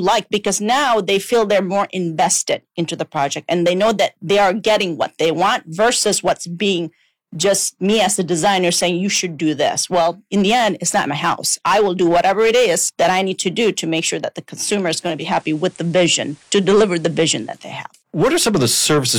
like because now they feel they're more invested into the project and they know that they are getting what they want versus what's being just me as a designer saying you should do this. Well, in the end, it's not my house. I will do whatever it is that I need to do to make sure that the consumer is going to be happy with the vision, to deliver the vision that they have. What are some of the services?